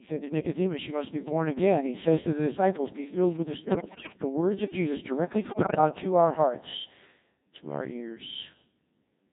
He said to Nicodemus, You must be born again. He says to the disciples, Be filled with the Spirit. The words of Jesus directly from God to our hearts, to our ears.